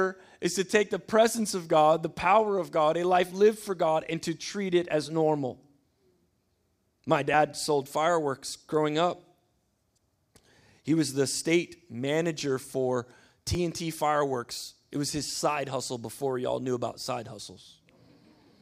is to take the presence of God, the power of God, a life lived for God, and to treat it as normal. My dad sold fireworks growing up. He was the state manager for TNT fireworks. It was his side hustle before y'all knew about side hustles.